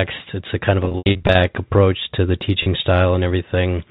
It's a kind of a laid back approach to the teaching style and everything.